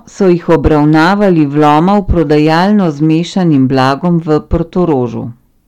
so jih obravnavali vloma v prodajalno z mešanim blagom v Portorožu.